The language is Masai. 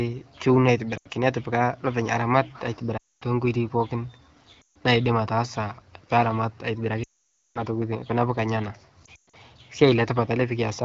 keuno aitibiraki netipika lopeny aramat aitibiraki tenkoitoi pookin naidim ataasa peramat aitibiraki tokitin kuna mbuka enyana, siai letipat ale pikias